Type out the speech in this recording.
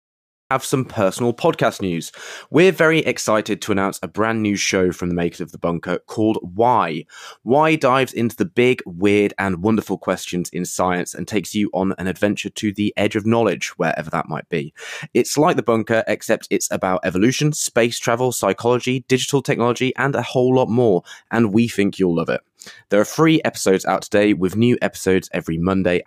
have some personal podcast news. We're very excited to announce a brand new show from the makers of The Bunker called Why. Why dives into the big, weird, and wonderful questions in science and takes you on an adventure to the edge of knowledge, wherever that might be. It's like The Bunker, except it's about evolution, space travel, psychology, digital technology, and a whole lot more. And we think you'll love it. There are free episodes out today with new episodes every Monday